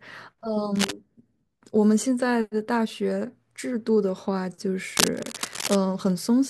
嗯，我们现在的大学制度的话，就是，嗯、很松